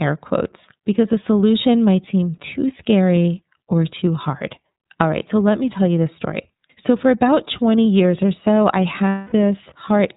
air quotes because a solution might seem too scary or too hard? All right, so let me tell you this story. So, for about 20 years or so, I had this heart